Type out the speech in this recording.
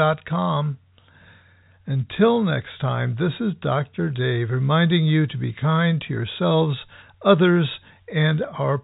Until next time, this is Dr. Dave reminding you to be kind to yourselves, others, and our